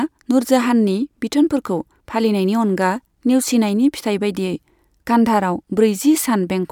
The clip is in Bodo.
नूरजाहाननि बिथोनफोरखौ फालिनायनि अनगा नेवसिनायनि फिथाय बायदियै, कान्धारआव ब्रैजिसान